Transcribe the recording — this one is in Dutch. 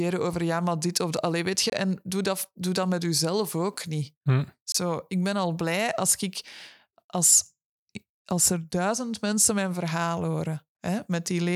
over ja, maar dit of dat. Allee, weet je, en doe dat, doe dat met uzelf ook niet. Hm. Zo, ik ben al blij als ik... Als, als er duizend mensen mijn verhaal horen. Hè? Met die